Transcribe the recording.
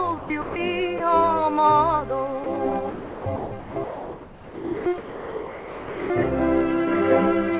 you, mia amado.